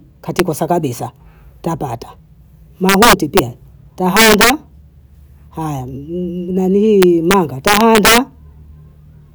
katikosa kabisa tapata, mahuti pia tahonda, aya manga tahonda,